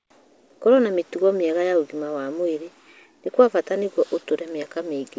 Korũo na mĩtugo mĩega ya ũgima wa mwĩrĩ nĩ kwa bata nĩguo ũtũũre mĩaka mĩingĩ.